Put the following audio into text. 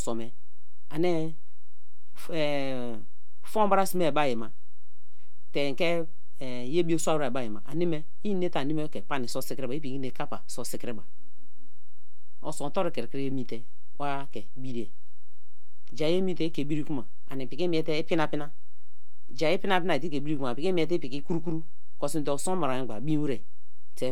osun me ani fun bra sme bei ma tei ike ye bio sua wer bai ai ma, ani me inete ani me ke pani so sikri ba i piki ke kappa so sikri ba; o sun toru kri kri emi te, wa ke biri; ja emi te ike brii kuma ani piki i miete i pina-pina, ja i pina-pina te i ke brii kma ani piki imiete i krukru, o kon sme te osun bra memgba bra bin were te